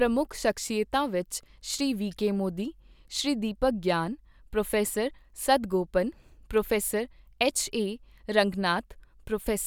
ਪ੍ਰਮੁੱਖ ਸ਼ਖਸੀਅਤਾਂ ਵਿੱਚ Shri VK Modi, Shri Deepak Gyan, prof Sadagopan, prof HA Ranganath, pro